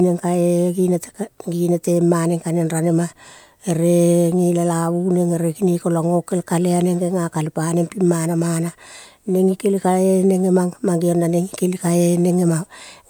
pinginanamana. Neng ngikele kaneng ngemang eremangeiong na neng ngikele ka neng